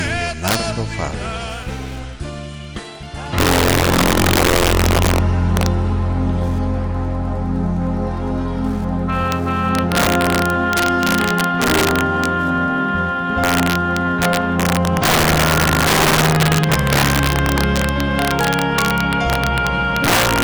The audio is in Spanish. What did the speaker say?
Leonardo Fabio.